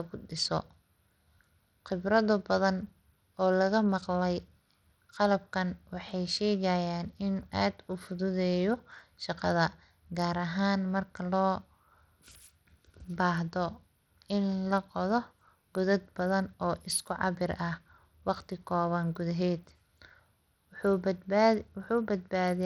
lagu disoh, qabrada badan oo laga maqlay qalbkan waxay shegayan in aad ufican ufududayoh shaqada garahan marku loo bahdo, in laqodah godad baadan oo isku cabir ah waqti kowan kudahad, wuxu baadbadi